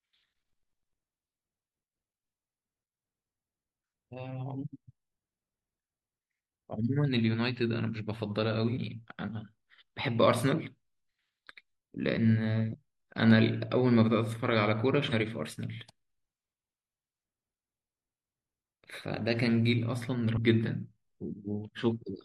ميلان عموما اليونايتد انا مش بفضلها قوي يعني انا بحب ارسنال لان انا اول ما بدات اتفرج على كوره شفت هنري في ارسنال فده كان جيل اصلا رهيب جدا وشفت